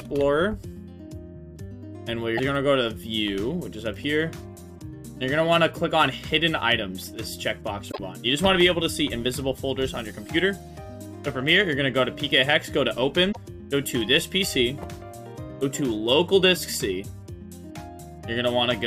Explorer. And what you're you're going to go to View, which is up here. You're going to want to click on Hidden Items, this checkbox on. You just want to be able to see invisible folders on your computer. So from here, you're going to go to PK Hex, go to Open, go to this PC, go to Local Disk C, you're going to want to